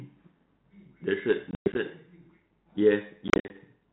the shirt the shirt yes yes